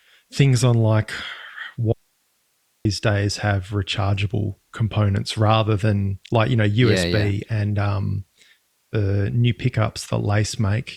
things on like wireless these days have rechargeable components rather than like you know USB yeah, yeah. and um, the new pickups that Lace make